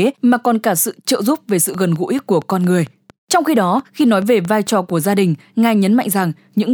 mà còn cả sự trợ giúp về sự gần gũi của con người. Trong khi đó, khi nói về vai trò của gia đình, Ngài nhấn mạnh rằng những